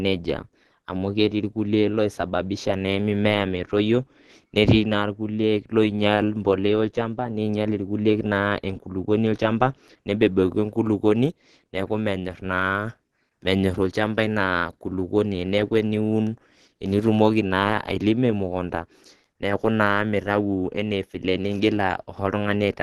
neija amu keti irkuliek oisababisha naa mimea metoyio, netii naa irkulie loinyal mbolea olchamba, ninyal irkulie naa enkulukoni olchamba, nebebeku enkulukoni neeku menyor naa olchamba ina kulukoni neeku eniun, enitumoki naa ailimo emukunda neeku mitau naa vile ning'ila oshi oltung'ani